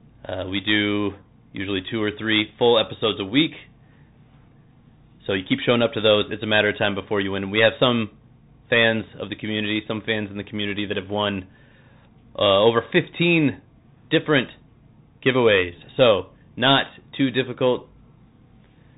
Uh, we do usually two or three full episodes a week. So you keep showing up to those. It's a matter of time before you win. We have some fans of the community, some fans in the community that have won uh, over 15 different giveaways. So not too difficult